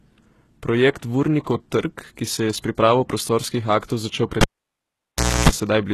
Projekt Vurnikov trg, ki se je s pripravo prostorskih aktov začel pred se sedaj